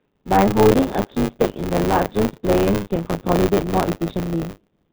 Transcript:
by holding a key stake in the largest player he can consolidate more efficiently